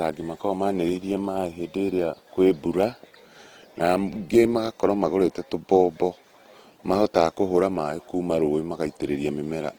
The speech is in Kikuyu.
makoragwo manĩrĩirie maĩ hĩndĩ ĩrĩa kwĩ mbura, na angĩ magakorwo magũrĩte tũmbombo. Mahotaga kũhũra maĩ kuma rũĩ magaitĩrĩria mĩmera